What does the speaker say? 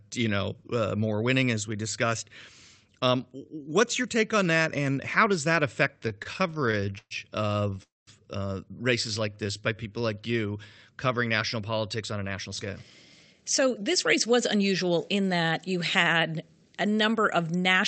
you know, uh, Moore winning, as we discussed. Um, what's your take on that, and how does that affect the coverage of uh, races like this by people like you covering national politics on a national scale? So, this race was unusual in that you had a number of